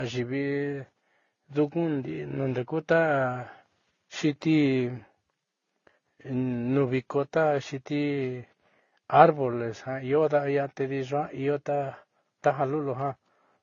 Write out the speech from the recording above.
ayiivi nduku nuu ndeku ta xiti nuuviko ta xiti arboles jaaio daai'ida tedi du'ua io taja luliu ja